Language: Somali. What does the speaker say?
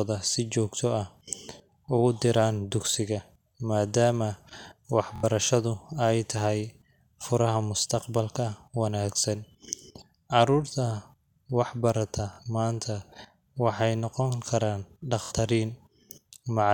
si jogta ah ogu diran duksiga madamaa waxbarashada ey tahay furaha mustaqbalka wanagsan carurta wax barata manta waxey noqon karan dhaqtarin,